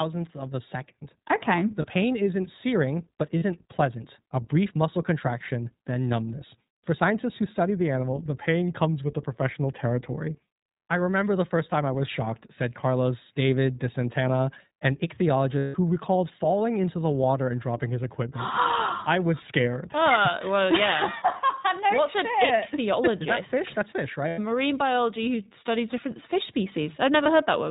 thousandths of a second. Okay. The pain isn't searing, but isn't pleasant. A brief muscle contraction, then numbness. For scientists who study the animal, the pain comes with the professional territory. I remember the first time I was shocked, said Carlos David de Santana, an ichthyologist who recalled falling into the water and dropping his equipment. I was scared. Uh, well, yeah. No What's shit. an ichthyologist? that fish? That's fish, right? marine biology who studies different fish species. I've never heard that word